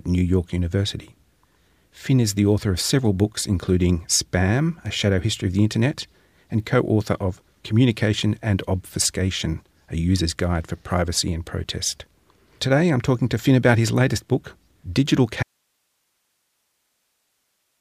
New York University. Finn is the author of several books, including Spam, A Shadow History of the Internet, and co author of Communication and Obfuscation, A User's Guide for Privacy and Protest. Today I'm talking to Finn about his latest book, Digital Cash